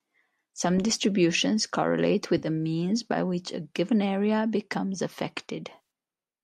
Some distributions correlate with the means by which a given area becomes affected.